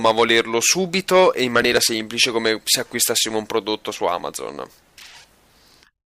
ma volerlo subito e in maniera semplice, come se acquistassimo un prodotto su Amazon.